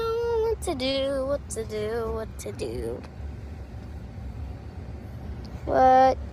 know what to do, what to do, what to do. What